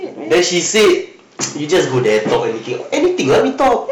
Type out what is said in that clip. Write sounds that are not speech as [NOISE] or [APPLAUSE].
then she said [NOISE] you just go there talk anything anything lah we talk